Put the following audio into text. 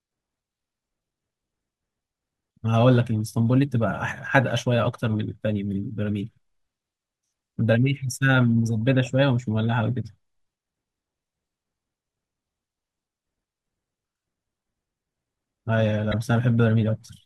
ما هقول لك الاسطنبولي بتبقى أح- حادقه شويه اكتر من الثانيه من البراميل البراميل تحسها مزبده شويه ومش مولعه كده ايوه لا بس انا بحب البراميل اكتر